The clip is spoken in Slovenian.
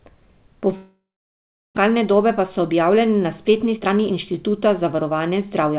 čakalne dobe pa so objavljene na spletni strani Inštituta za varovanje zdravja.